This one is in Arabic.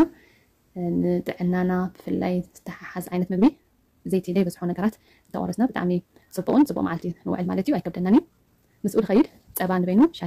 ندعنانا في الليل تفتح حز عينة مقبي زيتي بس حونا قرات تقرصنا بتعمي صبون صبق معلتي نوع المالتي وعي كبدناني مسؤول خيد تأبان بينو شاهي